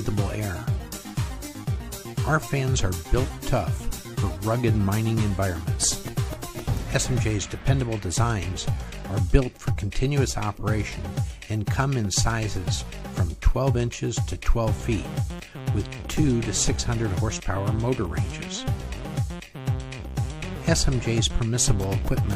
breathable air. Our fans are built tough for rugged mining environments. SMJ's dependable designs are built for continuous operation and come in sizes from 12 inches to 12 feet with 2 to 600 horsepower motor ranges. SMJ's permissible equipment